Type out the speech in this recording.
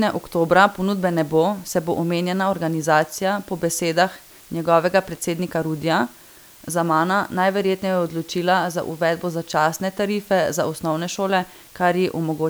oktobra ponudbe ne bo, se bo omenjena organizacija po besedah njegovega predsednika Rudija Zamana najverjetneje odločila za uvedbo začasne tarife za osnovne šole, kar ji omogoča